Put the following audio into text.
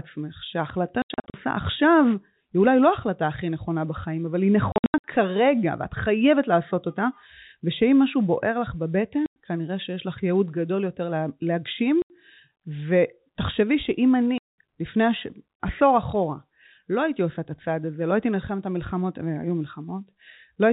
עצמך שההחלטה שאת עושה עכשיו היא אולי לא ההחלטה הכי נכונה בחיים, אבל היא נכונה כרגע, ואת חייבת לעשות אותה, ושאם משהו בוער לך בבטן, כנראה שיש לך ייעוד גדול יותר להגשים, ותחשבי שאם אני, לפני הש... עשור אחורה, לא הייתי עושה את הצעד הזה, לא הייתי נלחמת המלחמות, אה, היו מלחמות, לא הייתי